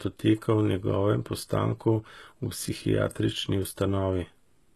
datoteka o njegovem postanku v psihiatrični ustanovi.